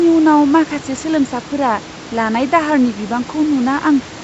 उनाव माखासे सोलोंसाफोरा लानाय दाहारनि बिबांखौ नुना आं